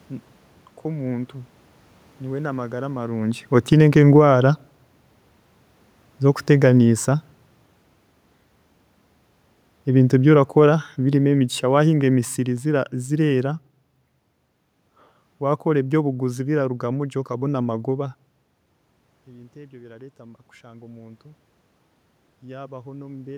nkomuntu naiwe oyine amagara marungi otiine nkendwaara ezokuteganisa, ebintu ebi orakora birimu emigisha, wahinga emisiri zi- zireera, waakora ebyobuguzi birarugamu gye okabona amagoba, ebintu ebyo birareeta kushanga omuntu yaabeeraho nomumibeere